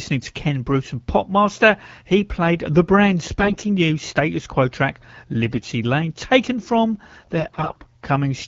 listening to Ken Bruce and Popmaster, he played the brand spanking new status quo track Liberty Lane, taken from their up upcoming